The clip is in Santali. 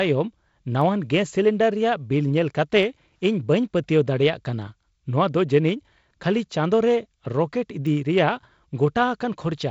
ᱛᱟᱭᱚᱢ ᱱᱟᱣᱟᱱ ᱜᱮᱥ ᱥᱤᱞᱤᱱᱰᱟᱨ ᱨᱮᱭᱟᱜ ᱵᱤᱞ ᱧᱮᱞ ᱠᱟᱛᱮ ᱤᱧ ᱵᱟᱹᱧ ᱯᱟᱹᱛᱣᱟᱹᱣ ᱫᱟᱲᱮᱭᱟᱜ ᱠᱟᱱᱟ ᱾ᱱᱚᱶᱟᱫᱚ ᱡᱟᱹᱱᱤᱡ ᱠᱷᱟᱹᱞᱤ ᱪᱟᱸᱫᱳᱨᱮ ᱨᱚᱠᱮᱴ ᱤᱫᱤ ᱨᱮᱭᱟᱜ ᱜᱚᱴᱟ ᱟᱠᱟᱱ ᱠᱷᱚᱨᱪᱟ